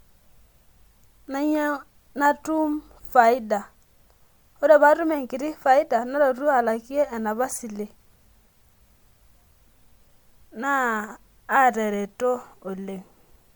nainyia, natum faida. ore pee atum enkiti faida nalotu alakie enapa sile, naa atareto oleng'.